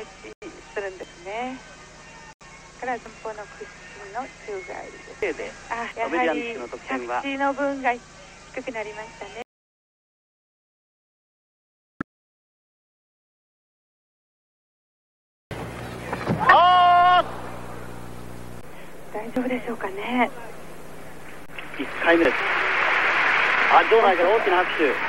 1するんですね。から前方のクッション。の宙返りです。あやはり着地の分が低くなりましたね。大丈夫でしょうかね。一回目です。あ、場内から大きな拍手。